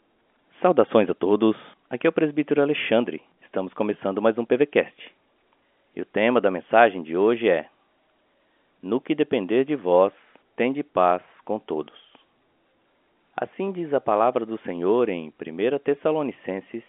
Saudações a todos, aqui é o presbítero Alexandre, estamos começando mais um PVCast. E o tema da mensagem de hoje é: No que depender de vós, tende paz com todos. Assim diz a palavra do Senhor em 1 Tessalonicenses